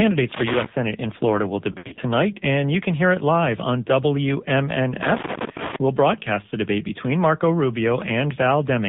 candidates for U.S. Senate in Florida will debate tonight, and you can hear it live on WMNF. We'll broadcast the debate between Marco Rubio and Val Demings